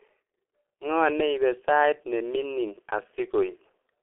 Ngo neipe sait nemining asigoip